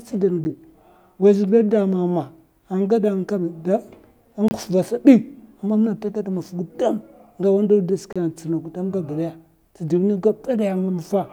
ye geɓe kawai. amam na aman ta gaɓ maffa, ndawa ndawa dashike a tsina te duniya gaba ɓaya a nga maffa